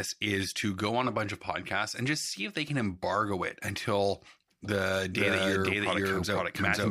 this is to go on a bunch of podcasts and just see if they can embargo it until the day that your product comes out. Matthew